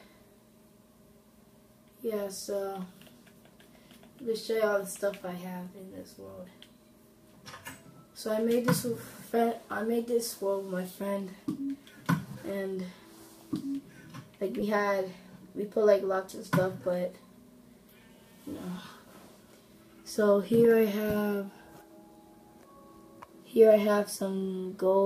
yeah, so I'm just show you all the stuff I have in this world. So I made this with friend. I made this world with my friend, and like we had, we put like lots of stuff, but you know. So here I have here I have some